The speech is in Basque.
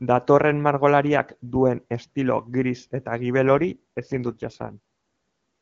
Datorren margolariak duen estilo gris eta gibel hori ezin dut jasan.